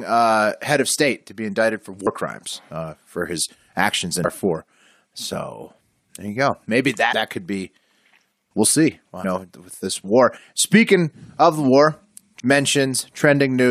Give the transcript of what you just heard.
uh, head of state to be indicted for war crimes uh, for his actions in Darfur. So there you go. Maybe that that could be. We'll see. Well, know, with this war. Speaking of the war, mentions, trending news.